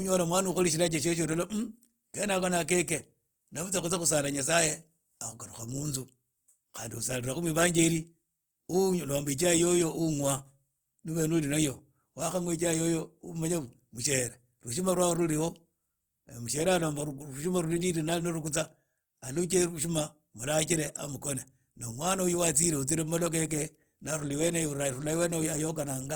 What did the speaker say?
unyola mwana ukhole shilaghe tsietsie ubola mmh khene yakho na khekhe na butsa khusala nyasaye na khukhalukha munzu khusala khu mubanjeri khu ulomba ichai umwa nobe no uli. Nayo wakhanywa ichai yeyo umanye mushiere rhushima ni lwale luli ho mushiere alomba rhishima ludidi na rhugutsa aluje bushima mulagile na mukhona na mwan uyu wa atsi utsile mu malwa keke arhula wene iyo arhula wene iyo na akhukhana